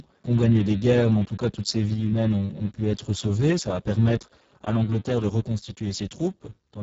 qu'on gagne des guerres, mais en tout cas toutes ces vies humaines ont, ont, pu être sauvées. Ça va permettre à l'Angleterre de reconstituer ses troupes, tandis